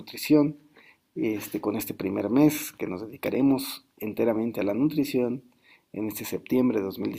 nutrición, este, con este primer mes que nos dedicaremos enteramente a la nutrición en este septiembre de